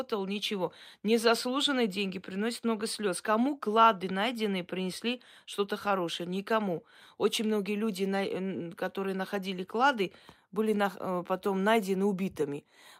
ничего. Незаслуженные деньги приносят много слез. Кому клады найденные принесли что-то хорошее? Никому. Очень многие люди, которые находили клады, были э, потом найдены убитыми.